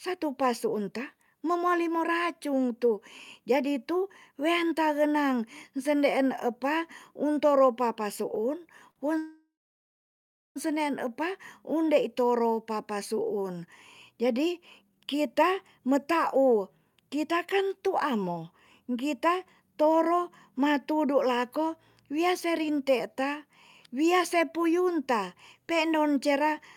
satu pasuun ta mamoali mo racung tu jadi tu wean ta genang sendeen epa untoro papa suun won sendeen epa un dei toro papa suun jadi kita meta u kita kan tua mo gita toro ma tudu lako wia serinte ta wia se puyun ta pendon cera